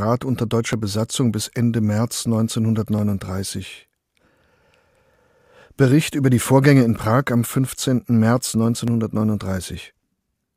unter deutscher Besatzung bis Ende März 1939. Bericht über die Vorgänge in Prag am 15. März 1939.